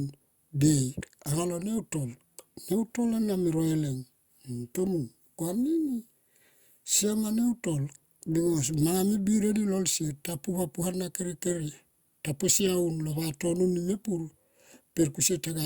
odei anga le neu tol, neu tol ana me roileng. Kem tomung ko anini siam ma ne utol bekos manga me bir eni lol sier tita pi va puana kere kere aun lo vatono ni me pur. Per kusier taga